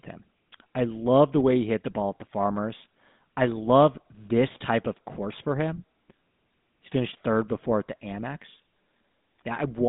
him. I love the way he hit the ball at the Farmers. I love this type of course for him. He's finished third before at the Amex. That I